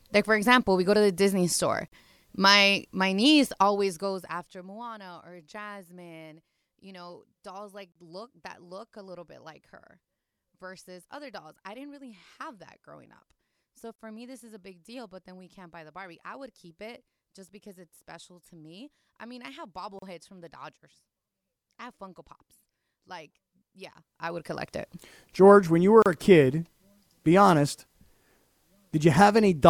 like for example, we go to the Disney store. My my niece always goes after Moana or Jasmine, you know, dolls like look that look a little bit like her versus other dolls. I didn't really have that growing up. So for me this is a big deal, but then we can't buy the Barbie. I would keep it just because it's special to me. I mean, I have bobbleheads from the Dodgers. I have Funko Pops. Like, yeah, I would collect it. George, when you were a kid, be honest, did you have any